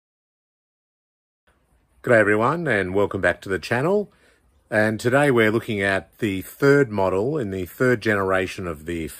G'day everyone and welcome back to the channel. And today we're looking at the third model in the third generation of the